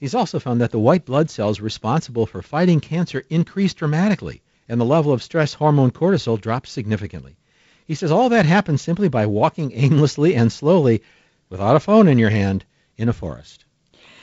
He's also found that the white blood cells responsible for fighting cancer increase dramatically, and the level of stress hormone cortisol drops significantly. He says all that happens simply by walking aimlessly and slowly without a phone in your hand in a forest.